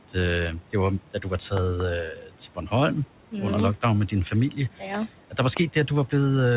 øh, det var, da du var taget øh, til Bornholm mm. under lockdown med din familie, ja. at der var sket det, at du var blevet